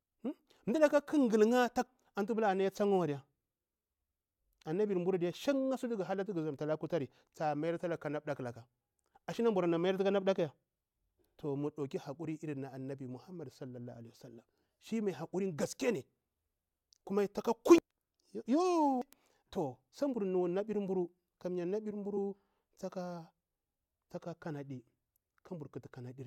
Mdalaka kha ghal'ya kha gaɗi tuwa, annabir mburu shan sutu gha hallari na ɗimi tsa mayar tala gha ka alheri, ashina mburna mayartu ka na ɗakuya, to mu ɗauki hakuri irin na annabi muhammadu sallallahu alaihi wasallam hakurin gaske ne yooo, to sai mbur nuw nabir mburu tsaka kanani kabur khafu kanadirni